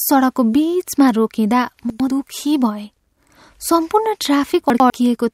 सडकको बिचमा रोकिँदा म दुखी भएँ। सम्पूर्ण ट्राफिक अड्किएको